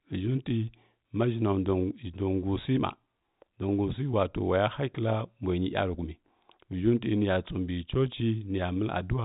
vəʒhəwntwi ma ʒhə ndo husə ma ndo husə wato waya hakila mbwə nyə yarəhumə vəʒhəwntwi nya tso mbə chochi nya məllə adwa